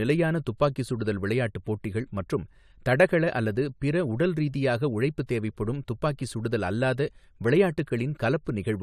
நிலையான துப்பாக்கி சுடுதல் விளையாட்டு போட்டிகள் மற்றும் தடகள அல்லது பிற உடல் ரீதியாக உழைப்பு தேவைப்படும் துப்பாக்கி சுடுதல் அல்லாத விளையாட்டுகளின் கலப்பு